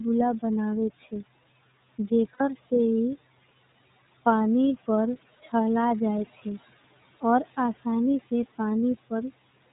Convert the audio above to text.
बुलबुला बनावे छे। जे कर से यी पानी पर छला जाय छे। और आसानी से पानी पर